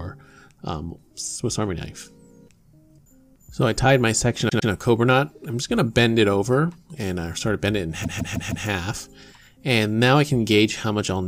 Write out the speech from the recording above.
um, Swiss Army knife. So I tied my section of cobra knot. I'm just going to bend it over and I sort of bend it in half. And now I can gauge how much I'll